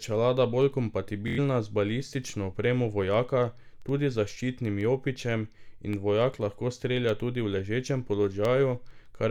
čelada bolj kompatibilna z balistično opremo vojaka, tudi zaščitnim jopičem, in vojak lahko strelja tudi v ležečem položaju, kar